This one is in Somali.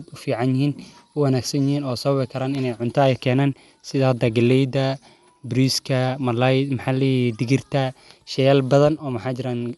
u fiican yihiin. Ugu wanaagsan yihiin oo sababay inay cuntaayeen keenan sida: Dagleyda, Biriiska, Marlayd, Halid, Digirta, Shayle badan oo maxaajiran